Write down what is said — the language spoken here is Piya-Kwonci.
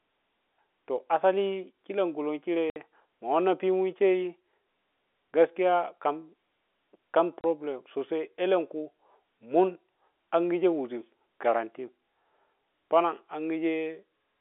To asali chidam golon cherei ma wanna pimu chei gaskiya kam kam problem sosai elenkui mun angije wuzin garatin panan angije